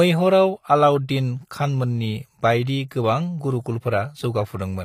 मैहरआव अलाउद्दीन खानमोननि बायदि गोबां गुरुकुलफोरा जौगाफुदोंमोन।